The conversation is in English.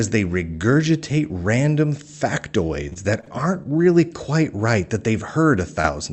they regurgitate random factoids that aren't really quite right that they've heard a thousand